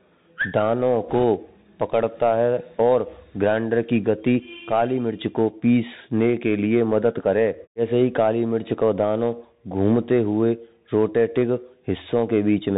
दानों को पकड़ता है और ग्रैंडर की गति कालीमिर्च को पीसने के लिए मदद करे। जैसे ही काली मिर्च का दाना घूमते हुए है रोटरेटिक हिस्सों के बीच